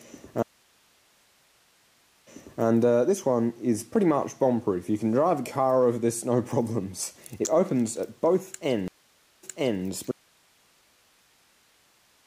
And uh, this one is pretty much bombproof. You can drive a car over this, no problems. It opens at both ends, but